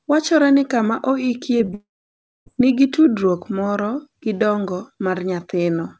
Wachore ni kama oikie nigi tudruok moro gi dongo mar nyathino.